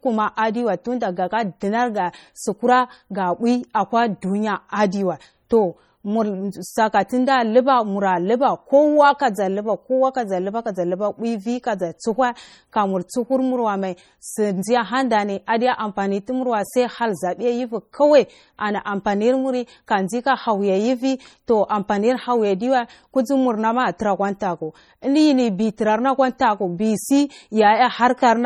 kuma sukuna ga pwi akwa dungu afi wai murto saka tunda luba mura luba kowa kadar luba kadar luteu pwi vwi kadar tsuhwai kamur tsuhur murmai surndzoi ahandadar adiya amfontumor wa an, sai hoal zaabi ahaivi kowai ani ampunin muri kandzi ka hovi auvi toh ampanir hauwi adiwa kudzu murnanatara kwa ntaku ind yini mfrar na kwa nfatiuisi yiana hartarna.